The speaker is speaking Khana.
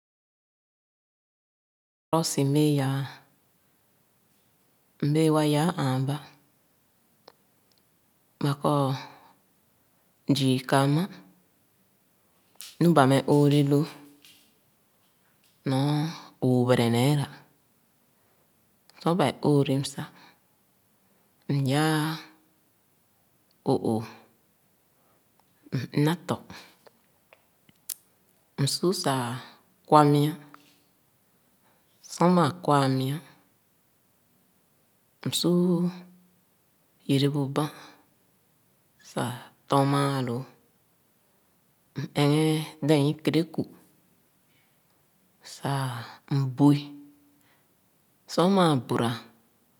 ɔrɔɔsi m’bēē yaa, m’bēē wa yaa āān bā. Bakoo, zii ka ama, nu ba meh ōōreh lōō, m’ina tɔ. Msu sah kwa mia. Sor maa kwa’a mia, m’su sah yerebu bān, sah tɔn māā loo. M’ ɛghen dɛɛn ikereku. sah m’bu’i. Sor maa buira